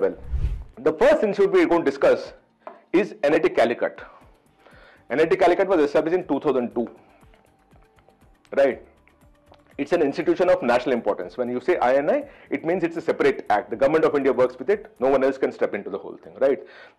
level. The first institute we're going to discuss is NIT Calicut. NIT Calicut was established in 2002 right? It's an institution of national importance. When you say INI, it means it's a separate act. The government of India works with it. No one else can step into the whole thing, right?